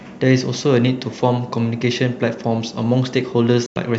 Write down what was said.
there is also a need to form communication platforms among like